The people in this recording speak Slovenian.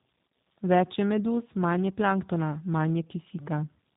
Več je meduz, manj je planktona, manj je kisika.